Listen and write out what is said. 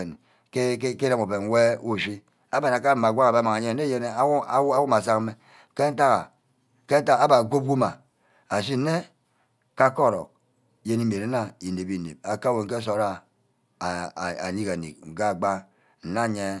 ke irem ouen weh ushi abbe nagaha ane nneyene awor, awor mme asai mme ke ntagha ke ntagha abe agub wuna ashinne kake orock yene imeren worna inep-inep, ke awor ke nsort awor anick anick gbe nneye